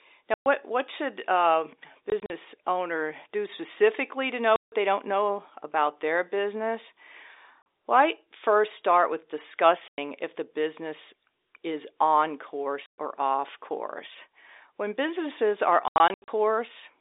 Now, what, what should a uh, business owner do specifically to know they don't know about their business? Well, first start with discussing if the business is on course or off course. When businesses are on course,